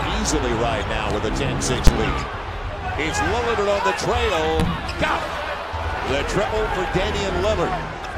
easily right now with a 10-6 lead. It's Lillard on the trail. Got it. The triple for Damian Lillard.